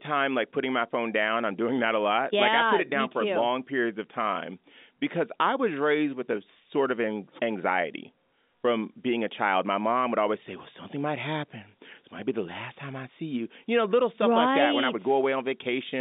time, like putting my phone down. I'm doing that a lot. Yeah, like I put it down for too. long periods of time because I was raised with a sort of anxiety from being a child. My mom would always say, "Well, something might happen. This might be the last time I see you." You know, little stuff right. like that. When I would go away on vacation,